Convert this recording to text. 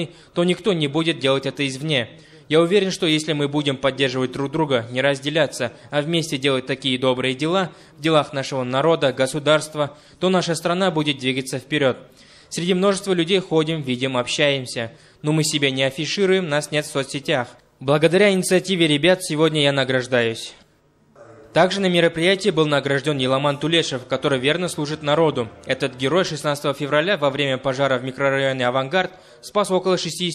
то никто не будет делать это извне. Я уверен, что если мы будем поддерживать друг друга, не разделяться, а вместе делать такие добрые дела, в делах нашего народа, государства, то наша страна будет двигаться вперед. Среди множества людей ходим, видим, общаемся. Но мы себя не афишируем, нас нет в соцсетях. Благодаря инициативе ребят сегодня я награждаюсь. Также на мероприятии был награжден Еламан Тулешев, который верно служит народу. Этот герой 16 февраля во время пожара в микрорайоне «Авангард» спас около 60